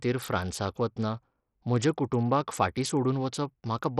फ्रांसाक वतना म्हज्या कुटुंबाक फाटीं सोडून वचप म्हाका